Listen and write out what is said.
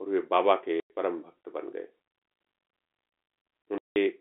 और वे बाबा के परम भक्त बन गए उनके